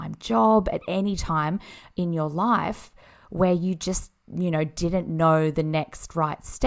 time job at any time in your life, where you just, you know, didn't know the next right